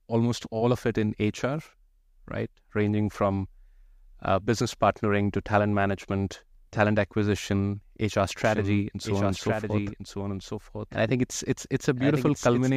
almost all of it in HR, right? Ranging from uh, business partnering to talent management, talent acquisition, HR strategy, and so on and so forth. And I think it's it's it's a beautiful culmination